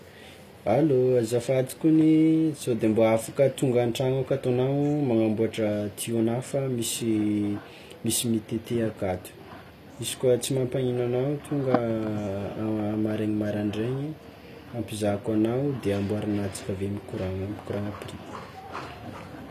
Allô, azafady kony sao de mba afaka tonga an-tragno akato agnao magnamboatra tuyau-nah fa misy misy mitete akato, izy koa tsy mampanino agnao tonga amaraigny maraindraigny ampizahako agnao de amboarinao tsara be mikorana aveke mikorana prix.